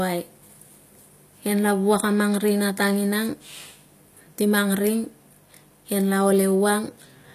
ai kiani aungo a ri nem aingos ri timong ring kian la ol e wang